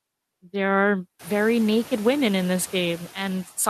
there are very naked women in this game and